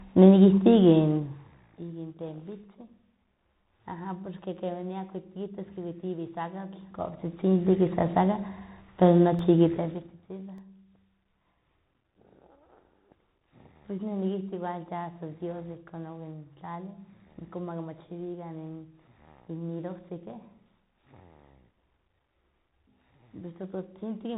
neh nikihtowa ik in ika intenpitzin, aha porque kemanian tikihtos kikuitiwih sakatl, kowtzitzintih kisasaka, pero nochi ika itempitzitziwah, pues neh nikihtowa igual ya son dios ihkon okintlali ihkn makimochiwikan in innidohtzin ke. Pues tototzitzintih